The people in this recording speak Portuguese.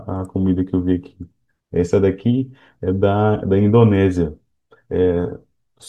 a comida que eu vi aqui. Essa daqui é da, da Indonésia.